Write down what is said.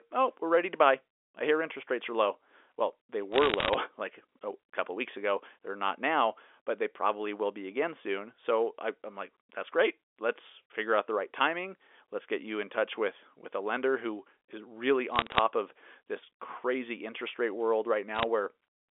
"Oh, we're ready to buy." I hear interest rates are low. Well, they were low like a couple weeks ago. They're not now, but they probably will be again soon. So I, am like, that's great. Let's figure out the right timing. Let's get you in touch with with a lender who is really on top of this crazy interest rate world right now, where